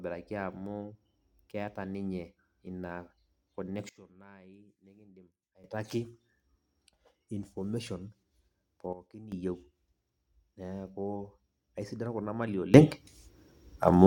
aitobiraki amu, keeta ninye ina connection nai nikidim aitaki, information pookin niyieu. Neeku, aisidan kuna mali oleng, amu